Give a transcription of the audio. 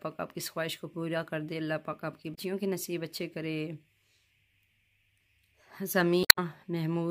پاک آپ کی خواہش کو پورا کر دے اللہ پاک آپ کی بچیوں کی نصیب اچھے کرے سمینہ محمود